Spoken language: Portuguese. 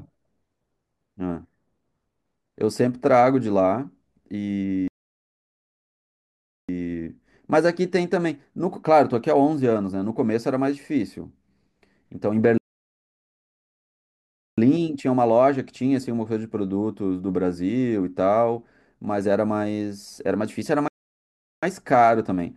né? Eu sempre trago de lá e... Mas aqui tem também, no, claro, tô aqui há 11 anos, né? No começo era mais difícil, Então, em Berlim tinha uma loja que tinha assim uma oferta de produtos do Brasil e tal, mas era mais era mais difícil, era mais caro também.